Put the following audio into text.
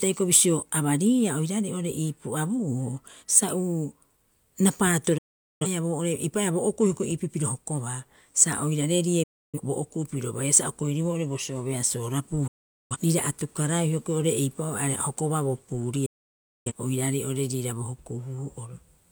hioko'i bisio abariia oiraarei oo'ore ii pu'abuu'oo sa uu rapaatorapiurie haia boo'ore, eipaareha bo okuu haia ii pii piro hokobaa sa oirarerie bo okuu piro baiia sa o koerioboo oo'ore bo soobeasoorapiu riira atukaraeu hioko'i eipa'oo a hokobaa bo puuriaro oiraarei oo'ore riira bo hukubuu'oro.